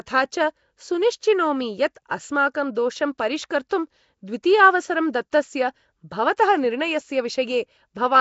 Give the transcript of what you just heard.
तथा च सुनिश्चिनोमि यत् अस्माकं दोषं परिष्कर्तुं द्वितीयावसरं दत्तस्य भवतः निर्णयस्य विषये भवान्